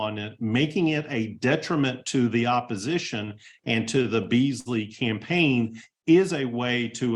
on it, making it a detriment to the opposition and to the Beasley campaign is a way to